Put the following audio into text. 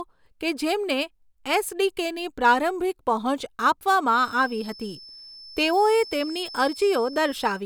કે જેમને એસ.ડી.કે.ની પ્રારંભિક પહોંચ આપવામાં આવી હતી, તેઓએ તેમની અરજીઓ દર્શાવી.